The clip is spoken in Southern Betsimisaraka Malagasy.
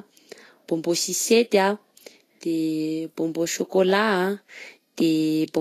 bonbon sucette a, de bonbon chocolat, de